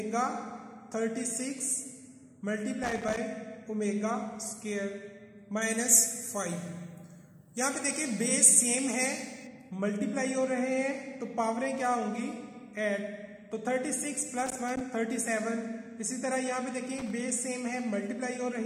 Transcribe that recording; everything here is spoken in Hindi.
omega 36 multiply by omega square minus five यहां पे देखिए बेस सेम है मल्टीप्लाई हो रहे हैं तो पावरें क्या होंगी एड तो 36 six plus one thirty seven इसी तरह यहां पे देखिए बेस सेम है मल्टीप्लाई हो रही